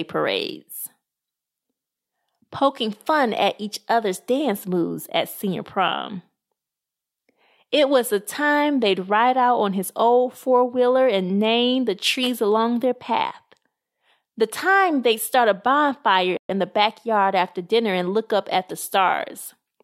parades poking fun at each other's dance moves at senior prom. It was a time they'd ride out on his old four wheeler and name the trees along their path. The time they'd start a bonfire in the backyard after dinner and look up at the stars.